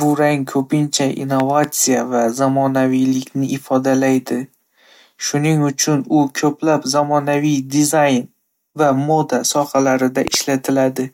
Bu rang ko'pincha innovatsiya va zamonaviylikni ifodalaydi, shuning uchun u ko'plab zamonaviy dizayn va moda sohalarida ishlatila.